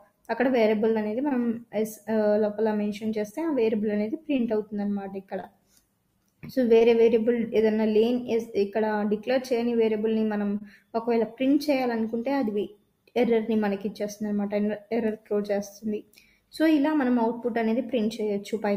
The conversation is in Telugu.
అక్కడ వేరియబుల్ అనేది మనం ఎస్ లోపల మెన్షన్ చేస్తే ఆ వేరియబుల్ అనేది ప్రింట్ అవుతుంది అనమాట ఇక్కడ సో వేరే వేరియబుల్ ఏదన్నా లేని ఇక్కడ డిక్లేర్ చేయని వేరియబుల్ని మనం ఒకవేళ ప్రింట్ చేయాలనుకుంటే అది ఎర్రర్ని మనకి ఇచ్చేస్తుంది అనమాట ఎర్రర్ త్రో చేస్తుంది సో ఇలా మనం అవుట్పుట్ అనేది ప్రింట్ చేయొచ్చు